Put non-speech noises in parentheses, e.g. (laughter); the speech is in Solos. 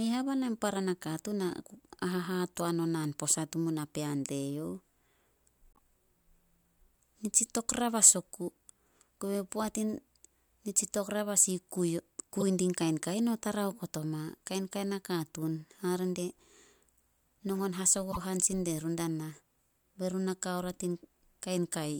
mei haban an para nakatuun a- a hahatoan o naan posa tumun napean teyouh. Nitsi tokrabas oku. kobe poat (unintelligible) nitsi tokrabas i ih kui- kui din kain kai ih, no tara okot oma. Kainkain nakatuun, hare de nongon hasagohan sin dierun da nah, be run na kao ria tin kain kai